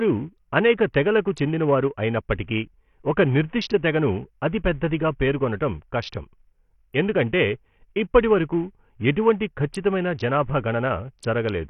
అనేక తెగలకు చెందినవారు అయినప్పటికీ, ఒక నిర్దిష్ట తెగను అతిపెద్దదిగా పేర్కొనడం కష్టం, ఎందుకంటే ఇప్పటివరకు ఎటువంటి ఖచ్చితమైన జనాభా గణన జరగలేదు.